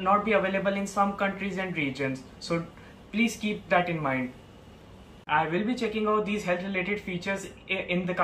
not be available in some countries and regions. So please keep that in mind. I will be checking out these health related features in the